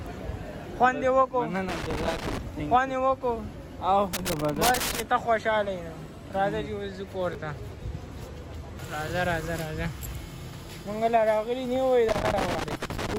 خوان دی وکو نه نه جزاک الله خوان دی وکو او بس چې ته خوشاله یې راځه چې زو کور ته راځه راځه راځه مونږ لا راغلی نه وای دغه راواله